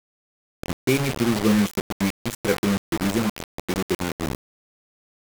Med temi družbami sta tudi Istrabenz turizem in Hoteli Bernardin.